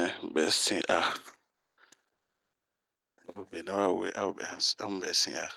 nɛɛ bɛɛ sin'a oro benɛɛ wa we a mu bɛ sin'a.